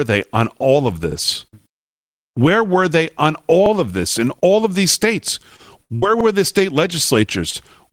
they on all of this? Where were they on all of this in all of these states? Where were the state legislatures?